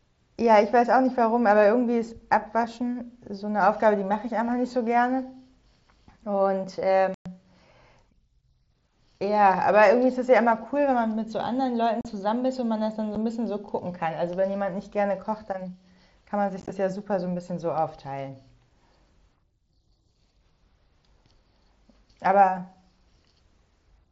Ja, ich weiß auch nicht warum, aber irgendwie ist Abwaschen so eine Aufgabe, die mache ich einfach nicht so gerne. Und ähm, ja, aber irgendwie ist es ja immer cool, wenn man mit so anderen Leuten zusammen ist und man das dann so ein bisschen so gucken kann. Also wenn jemand nicht gerne kocht, dann kann man sich das ja super so ein bisschen so aufteilen. Aber